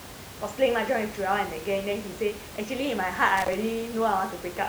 was playing mahjong with Joel and the gang then he say actually in my heart I already know I want to break up